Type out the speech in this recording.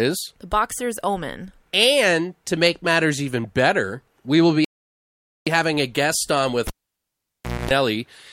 is the boxer's omen and to make matters even better we will be having a guest on with Anelli.